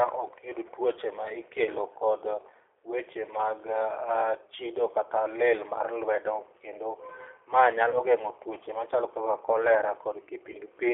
ok yud tuoche mikelo kod weche mag chido kata lil mar lwedo kendo manyalo geng'o tucohe machalo kaka cholera kod kipindupindu.